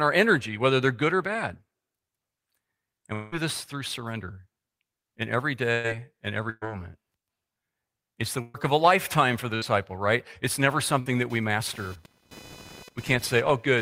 our energy, whether they're good or bad. And do this through surrender in every day and every moment. It's the work of a lifetime for the disciple, right? It's never something that we master. We can't say, oh, good, I